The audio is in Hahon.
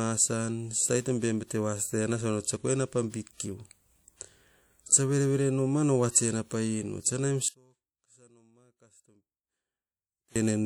masa an satai to bebete vava sata ena. Sovano tsetsako ene pa big kiu verever noma no woats ena pa inu. Ma kas to tenor en